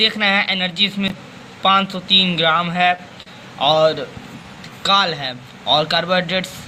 देख रहे हैं एनर्जी इसमें 503 ग्राम है और काल है और कार्बोहाइड्रेट्स